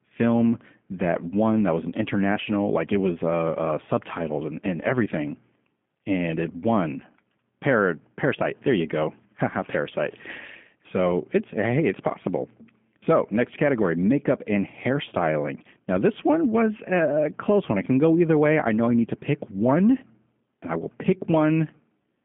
film that won that was an international, like it was uh, uh subtitled and, and everything, and it won. Par- Parasite. There you go. Haha, Parasite. So it's hey, it's possible. So next category, makeup and hairstyling. Now this one was a close one. I can go either way. I know I need to pick one, and I will pick one,